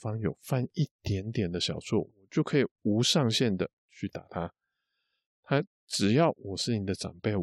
方有犯一点点的小错我就可以无上限的去打他。他只要我是你的长辈，